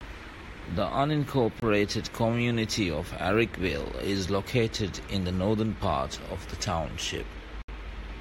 The unincorporated community of Herrickville is located in the northern part of the township.